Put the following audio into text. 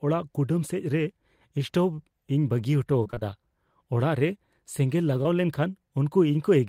ᱚᱲᱟᱜ ᱠᱩᱰᱟᱹᱢ ᱥᱮᱡ ᱨᱮ ᱥᱴᱳᱵᱷ ᱤᱧ ᱵᱟᱹᱜᱤ ᱚᱴᱚ ᱟᱠᱟᱫᱟ ᱾ ᱚᱲᱟᱜ ᱨᱮ ᱥᱮᱸᱜᱮᱸᱞ ᱞᱟᱜᱟᱣ ᱞᱮᱱᱠᱷᱟᱱ ᱩᱱᱠᱩ ᱤᱧ ᱠᱚ